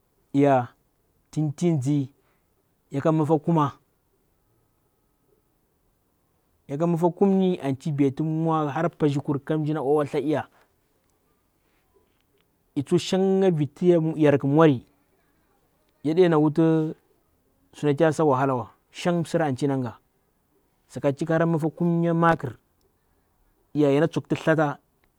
eiya tinti ndzi yaka mifah kuma, yaka mifah kumni anti baiti hara patshy kar ka mmiyi na oal oal tshha eiya ei tsu shanga viti yarkhu mwari. Yaɗena wuti suti yasa wahalawa shan msira anti yana gha. Saka ti eihara mifah kummay makr eiya yana tsoki tshata